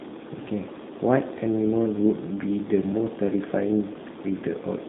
okay what animal would be the most terrifying with the add~